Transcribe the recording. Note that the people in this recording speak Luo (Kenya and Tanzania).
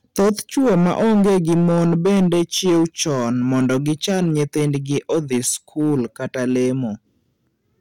Thoth chwo ma onge gi mon bende chiewo chon mondo gichan nyithindo odhii skul kata lemo.